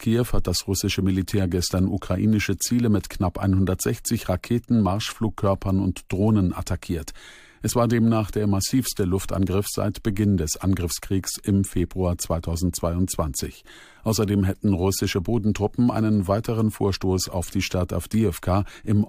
Kiew hat das russische Militär gestern ukrainische Ziele mit knapp 160 Raketen, Marschflugkörpern und Drohnen attackiert. Es war demnach der massivste Luftangriff seit Beginn des Angriffskriegs im Februar 2022. Außerdem hätten russische Bodentruppen einen weiteren Vorstoß auf die Stadt Avdiivka im